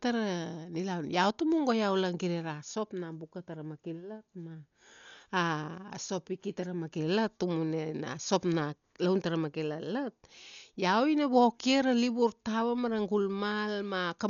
tara, nilaun. Iau tumu go iau la gire ra sop na buka tara makilalat, ma a, sop i ki tara makilalat, tumu na ina sop na nak, laun tara maki lalat, iau ina vokia ra livur tava mara gul mal ma a